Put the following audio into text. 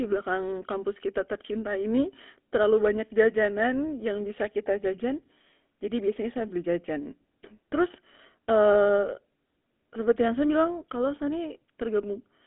di belakang kampus kita tercinta ini terlalu banyak jajanan yang bisa kita jajan jadi biasanya sa beli jajan trus seperti yang sa bilang kalo sa ini tergabung